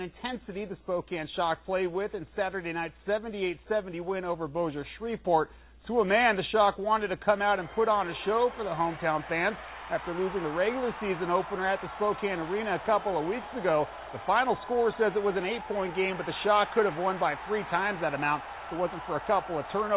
intensity the Spokane Shock played with in Saturday night's 78-70 win over Bossier Shreveport. To a man, the Shock wanted to come out and put on a show for the hometown fans after losing the regular season opener at the Spokane Arena a couple of weeks ago. The final score says it was an eight-point game, but the Shock could have won by three times that amount if it wasn't for a couple of turnovers